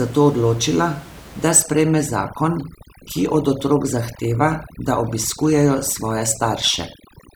zato odločila, da sprejme zakon, ki od otrok zahteva, da obiskujejo svoje starše.